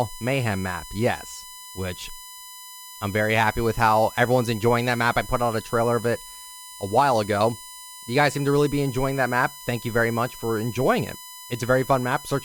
Mayhem map, yes. Which I'm very happy with how everyone's enjoying that map. I put out a trailer of it a while ago. You guys seem to really be enjoying that map. Thank you very much for enjoying it. It's a very fun map, Search